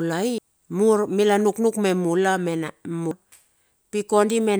numulai, mur mula nuknuk me mula ne na murmur. Pi kondi me